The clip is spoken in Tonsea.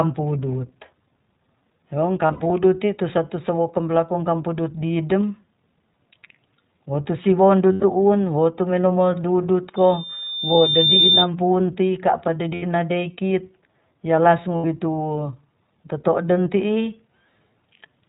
gampudut yong gampudut ti tu satu swopemlakum kampudut didem wotusiwoundu tuu wotumenongudu ko wedidiinan punti ka'pa de di'ina deikit yalasmu witu tetodeen tii